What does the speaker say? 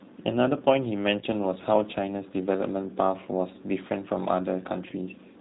another point he mentioned was how China's development path was different from other countries